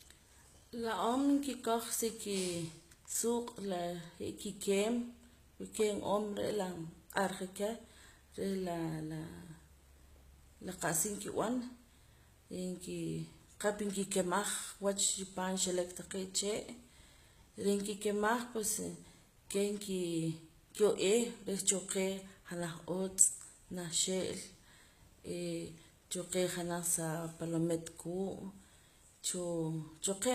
La om nkikoj si kisuuq' la je' kikeem la keem om re' laa nq'arja keh reh laa la qa'sa nkib'an y nkii kiqap kikemaj wach chipaam xelek taqee' chee' reh nkikemaj pues keh kii k'o'ee reh choo qee junaj utz' naj xi'l eh choo qee janaj sa palomit kuu' choo choqee